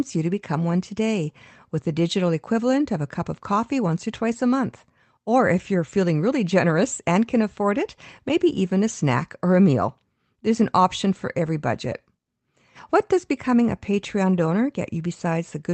you to become one today with the digital equivalent of a cup of coffee once or twice a month. Or if you're feeling really generous and can afford it, maybe even a snack or a meal. There's an option for every budget. What does becoming a Patreon donor get you besides the good